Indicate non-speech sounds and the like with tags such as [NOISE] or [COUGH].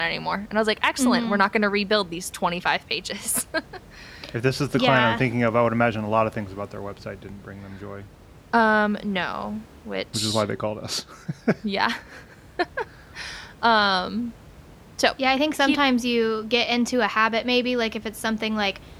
anymore. And I was like, excellent. Mm-hmm. We're not going to rebuild these 25 pages. if this is the yeah. client I'm thinking of, I would imagine a lot of things about their website didn't bring them joy. Um, no, which, which is why they called us. [LAUGHS] yeah. [LAUGHS] um, so, yeah, I think sometimes keep- you get into a habit, maybe like if it's something like